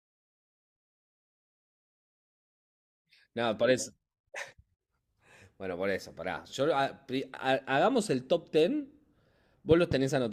No, por eso. Bueno, por eso, pará. Yo, ah, pri- ha- hagamos el top 10 ¿Vos los tenés